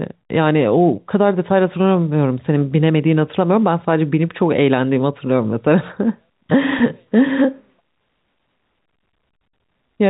Yani o kadar detaylı hatırlamıyorum. Senin binemediğini hatırlamıyorum. Ben sadece binip çok eğlendiğimi hatırlıyorum mesela. Ya